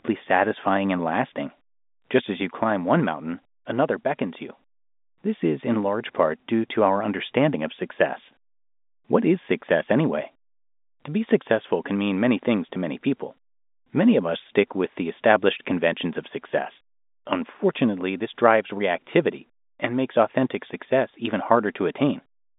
satisfying and lasting. Just as you climb one mountain, another beckons you. This is in large part due to our understanding of success. What is success anyway? To be successful can mean many things to many people. Many of us stick with the established conventions of success. Unfortunately, this drives reactivity and makes authentic success even harder to attain.